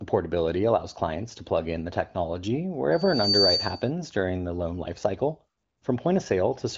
The portability allows clients to plug in the technology wherever an underwrite happens during the loan lifecycle, from point of sale to